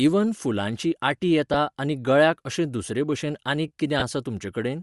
Even फुलांची आटी येता आनी गळ्याक अशें दुसरेभशेन आनीक कितें आसा तुमचें कडेन?